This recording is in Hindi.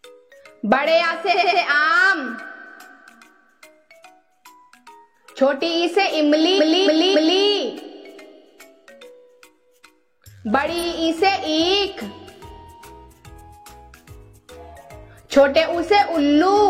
बड़े आसे आम छोटी ई से इमली बड़ी ई से ईख छोटे ऊ से उल्लू